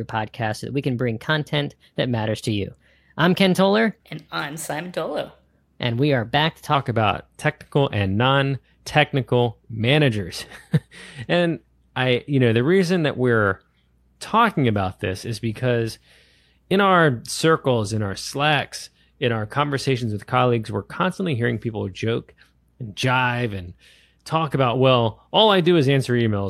your podcast so that we can bring content that matters to you. I'm Ken Toler. And I'm Simon Dolo. And we are back to talk about technical and non technical managers. and I, you know, the reason that we're talking about this is because in our circles, in our slacks, in our conversations with colleagues, we're constantly hearing people joke and jive and talk about, well, all I do is answer emails